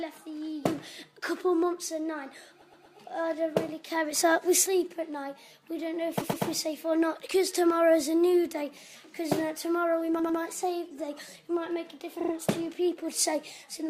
Left the EU a couple months and nine. I don't really care. It's up. We sleep at night. We don't know if we're safe or not because tomorrow's a new day. Because you know, tomorrow we might save the day. It might make a difference to you people to say. So they